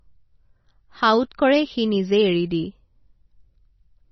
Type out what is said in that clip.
সাউৎকৰে সি নিজে এৰি দি